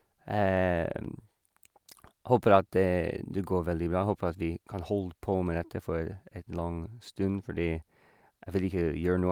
Håper at det det går veldig bra, håper vi at vi kan holde på med dette for et lang stund, fordi jeg vil ikke gjøre